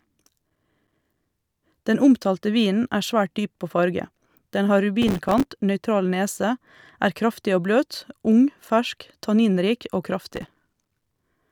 Den omtalte vinen er svært dyp på farge, den har rubinkant, nøytral nese, er kraftig og bløt, ung fersk, tanninrik og kraftig.